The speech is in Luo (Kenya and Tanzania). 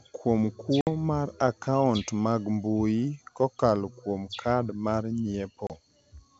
kuom kuo mar akaunt mag mbui kokalo kuom Kad mar Nyiepo.